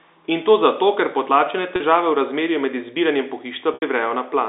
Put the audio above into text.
In to zato, ker potlačene težave v razmerju med izbiranjem pohištva privrejo na plan.